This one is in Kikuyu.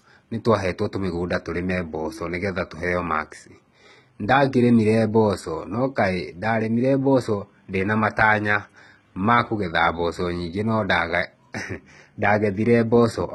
nĩ twahetwo tũmĩgũnda tũrĩme mboco nĩgetha tũheo marks. Nĩ ndakĩrĩmire mboco no kaĩ, ndarĩmire mboco ndĩna matanya ma kũgetha mboco nyingĩ no ndagethire mboco